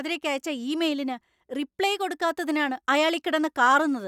അയച്ച ഇമെയിലിന് റിപ്ലൈ കൊടുക്കാത്തതിനാണ് അയാളീ കിടന്ന് കാറുന്നത്.